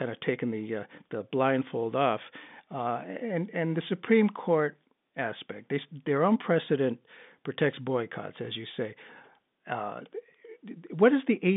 kind of taken the, uh, the blindfold off. Uh, and, and the Supreme Court aspect, they, their own precedent protects boycotts, as you say. Uh, what is the